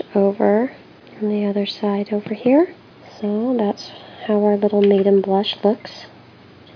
over on the other side over here. So that's how our little maiden blush looks.